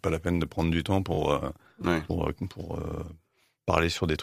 pas la peine de prendre du temps pour euh, pour, euh, euh, parler sur des